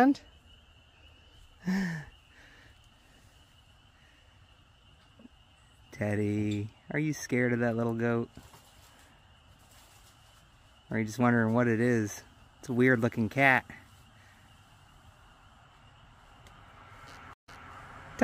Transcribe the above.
Teddy, are you scared of that little goat? Or are you just wondering what it is? It's a weird looking cat.